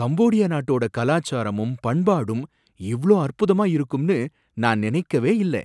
Cambodia நாட்டோட கலாச்சாரமும் பண்பாடும் இவ்ளோ அற்புதமா இருக்கும்னு நான் நினைக்கவே இல்ல!